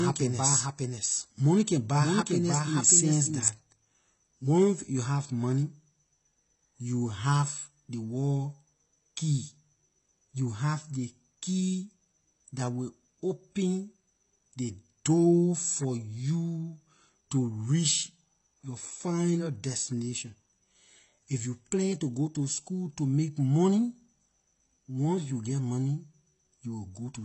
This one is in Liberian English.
can buy happiness money can buy happiness in ley sense dah once you have money you have ley world key you have ley key dah will open ley door for you to reach yor final destination if you plan to go to school to make money once you geh money you will go to